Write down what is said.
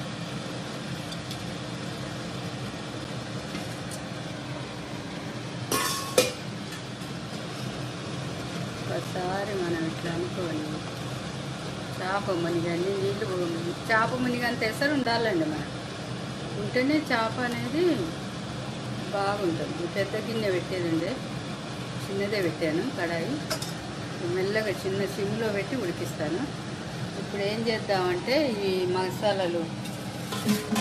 ఒక్కసారి మనం ఇట్లా అనుకోని చేప మునిగని నీళ్ళు చేప మునిగంత ఎసరు ఉండాలండి మనం ఉంటేనే చేప అనేది బాగుంటుంది పెద్ద గిన్నె పెట్టేది చిన్నదే పెట్టాను కడాయి మెల్లగా చిన్న సిమ్లో పెట్టి ఉడికిస్తాను ఇప్పుడు ఏం చేద్దామంటే ఇవి మసాలాలు